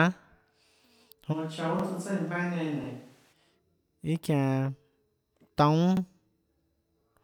jonã choúâ tsouã tsùã jmaønâ nenã nénå iâ çianå toúnâ